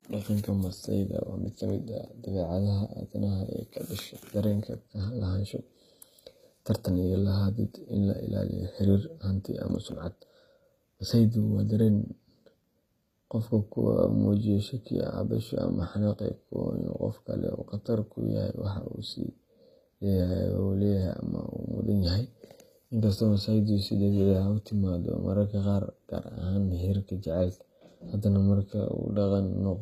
Dhaqanka masayda waa mid ka mid ah dabeecadaha aadanaha ee ka dhasha dareenka lahaansho, tartan, iyo baahida in la ilaaliyo xiriir, hanti, ama sumcad. Masaydu waa dareen qofku ku muujiyo shakki, cabsasho ama xanaaq uu ka qabo in qof kale uu "qatar" ku yahay waxa uu is leeyahay wuu leeyahay ama waa uu mudan yahay. Inkasta oo masaydu si dabiici ah u timaaddo mararka qaar, gaar ahaan xiriirrada jaceylka, haddana marka uu dhaqan